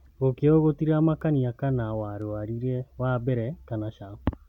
Gokĩo gũtiramakania kana warũarire wambere kana caa.